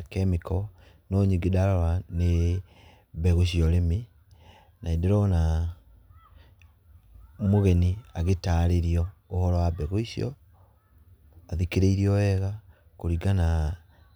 chemical no nyingĩ ndarora nĩ, mbegũ cia ũrĩmi na nĩ ndĩrona mũgeni agĩtarĩrio ũhoro wa mbegũ icio athikĩrĩiriwo wega kũringa